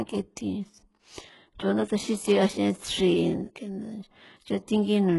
k'ethi yunda chesi, tsi chrin ncho tingui